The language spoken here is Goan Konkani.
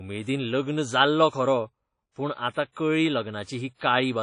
उमेदीन लग्न जाल्लों खरों, पूण आतां कळ्ळी लग्नाची ही काळी